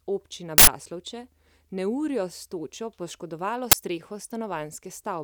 občina Braslovče, neurje s točo poškodovalo streho stanovanjske stavbe.